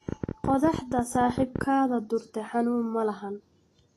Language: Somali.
Qothaxdha saxibkadha durte xanun mlaxan.